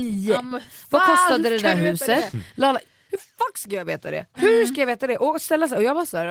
nio. Ja, vad kostade det där huset? Det? Lala, hur fuck ska jag veta det? Hur ska jag veta det? Och, ställa sig, och jag bara